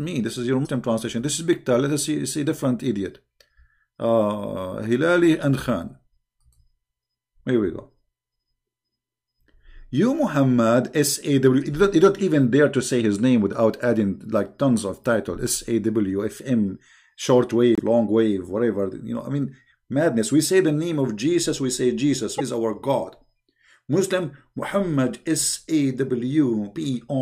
me. This is your Muslim translation. This is Bikta. Let us see, see different idiot uh, Hilali and Khan. Here we go. You Muhammad S-A-W, you don't, you don't even dare to say his name without adding like tons of title, S-A-W, F-M, short wave, long wave, whatever, you know, I mean, madness. We say the name of Jesus, we say Jesus, is our God. Muslim Muhammad S A W P